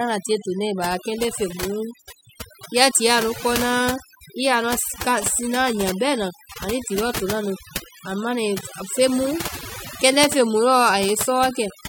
anda tie tona i baa kɛndɛ́ feŋ múu, ya tie anu kɔ naa i ya nuã sinaa nyia bɛna, ani ti lɔɔ tona nu, anu ma na i feŋ muu, kɛndɛ́ feŋ mu lɔɔ a yɛ i sɔ wa kɛ,